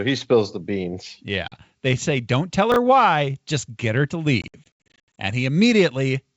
he spills the beans. Yeah. They say, don't tell her why, just get her to leave. And he immediately